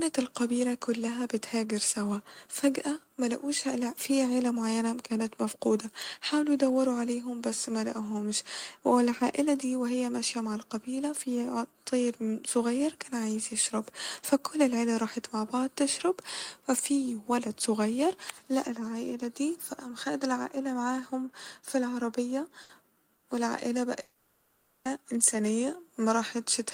القبيلة كلها بتهاجر سوا فجأة ملقوش عل- في عيلة معينة كانت مفقودة حاولو يدورو عليهم بس ما لقهومش ، والعائلة دي وهي ماشيه مع القبيلة في طير صغير كان عايز يشرب ف كل العيلة راحت مع بعض تشرب ف في ولد صغير لقى العائلة دي ف قام خد العائلة معاهم ف العربية والعائلة بقت عيلة انسانية مراحتش